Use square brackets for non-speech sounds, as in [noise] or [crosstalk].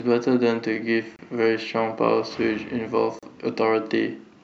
better than to give very strong powers [noise] to each involved authority